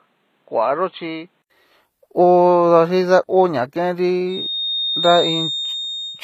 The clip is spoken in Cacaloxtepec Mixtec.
kuayó chí, hó davaxhiki ta ho ña kenri